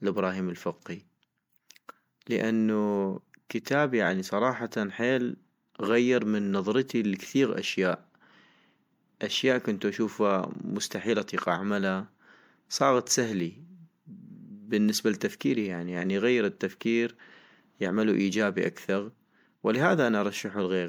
لابراهيم الفقي - لانو كتاب يعني صراحة حيل غير من نظرتي لكثيغ اشياء ،اشياء كنتو اشوفا مستحيل اطيق اعملا صاغت سهلي، بالنسبة لتفكيري يعني، يعني يغير التفكير يعملو ايجابي اكثغ - ولهذا انا ارشحو لغيغي